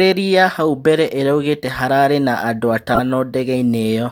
rĩ ri ya hau mbere ĩ raugĩ te hararĩ na andũ atano ndegeinĩ ĩ yo.